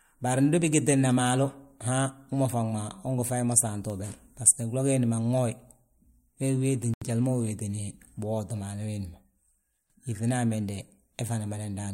Bari ndi bigitidna maalu ha hú ma faŋ ma ungi fayi mo saanti uber, basgo glo giindi ma nwooye. We wéeti njali ma uwéetini biwootu maalu wiindi ma, yíŧina amendi he, he fana mada ndaani